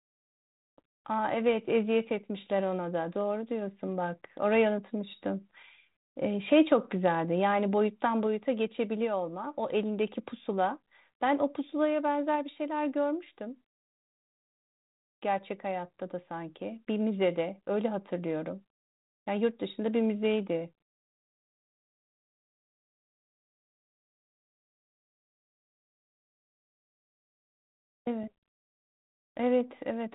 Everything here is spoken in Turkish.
Aa, evet, eziyet etmişler ona da. Doğru diyorsun bak. Orayı unutmuştum. Ee, şey çok güzeldi. Yani boyuttan boyuta geçebiliyor olma. O elindeki pusula. Ben o pusulaya benzer bir şeyler görmüştüm. Gerçek hayatta da sanki. Bir müzede. Öyle hatırlıyorum. Yani yurt dışında bir müzeydi. Evet, evet, evet